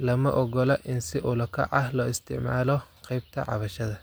Lama ogola in si ula kac ah loo isticmaalo qaybta cabashada.